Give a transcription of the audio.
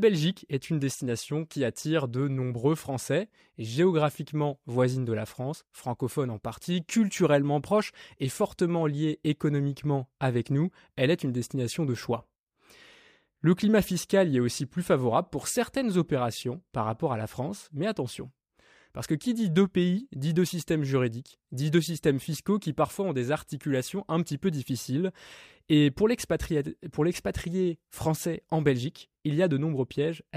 Belgique est une destination qui attire de nombreux Français, géographiquement voisine de la France, francophone en partie, culturellement proche et fortement liée économiquement avec nous, elle est une destination de choix. Le climat fiscal y est aussi plus favorable pour certaines opérations par rapport à la France, mais attention. Parce que qui dit deux pays, dit deux systèmes juridiques, dit deux systèmes fiscaux qui parfois ont des articulations un petit peu difficiles. Et pour l'expatrié français en Belgique, il y a de nombreux pièges à